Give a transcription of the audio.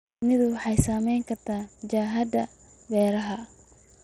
Shinnidu waxay saamayn kartaa jihada beeraha.